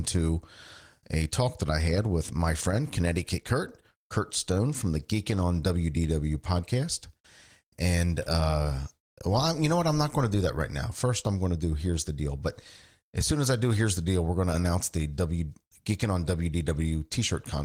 into a talk that I had with my friend Connecticut Kurt, Kurt Stone from the Geekin on WDW podcast, and uh, well, I'm, you know what? I'm not going to do that right now. First, I'm going to do here's the deal, but as soon as I do, here's the deal. We're going to announce the W Geeking on WDW t-shirt